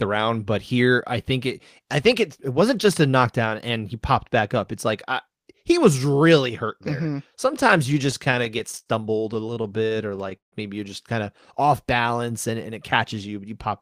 the round, but here I think it. I think it. It wasn't just a knockdown, and he popped back up. It's like I, he was really hurt there. Mm-hmm. Sometimes you just kind of get stumbled a little bit, or like maybe you're just kind of off balance, and, and it catches you. But you pop